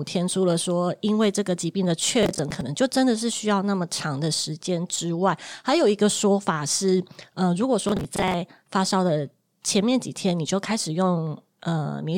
天？除了说，因为这个疾病的确诊可能就真的是需要那么长的时间之外，还有一个说法是，呃，如果说你在发烧的前面几天你就开始用呃免疫